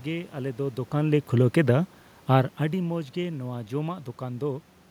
ᱜᱮ ᱟᱞᱮ ᱫᱚ ᱫᱚᱠᱟᱱ ᱞᱮ ᱠᱷᱩᱞᱟᱹᱣ ᱠᱮᱫ ᱼᱟ ᱾ᱟᱨ ᱟᱹᱰᱤ ᱢᱚᱸᱡᱽ ᱜᱮ ᱱᱚᱣᱟ ᱡᱚᱢᱟᱜ ᱫᱚᱠᱟᱱ ᱫᱚ